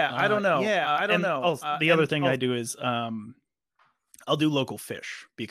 uh, yeah, I don't know. Uh, and also, the other thing I do is um, I'll do local fish